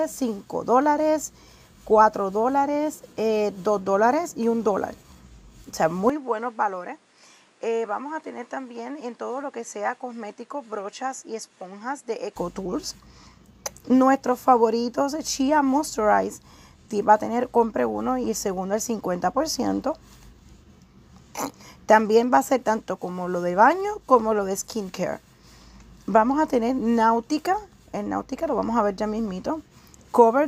5 dólares. 4 dólares, eh, 2 dólares y 1 dólar. O sea, muy buenos valores. Eh, vamos a tener también en todo lo que sea cosméticos, brochas y esponjas de Eco EcoTools. Nuestros favoritos, Chia Moisturize, va a tener, compre uno y el segundo el 50%. También va a ser tanto como lo de baño como lo de skincare. Vamos a tener Náutica, en Náutica lo vamos a ver ya mismito. CoverGirl,